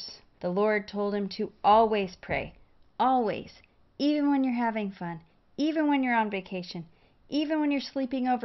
The Lord told him to always pray, always, even when you're having fun, even when you're on vacation, even when you're sleeping over